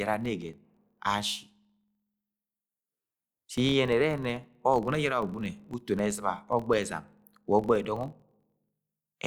idẹt anegen ashi sẹ iyẹnẹ irẹ yẹnẹ ọgwọgune ejara ogwogune utom ẹziba ọgba ẹzam wa ọgba ẹdong o